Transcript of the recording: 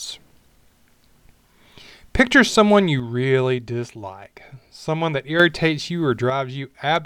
Picture someone you really dislike, someone that irritates you or drives you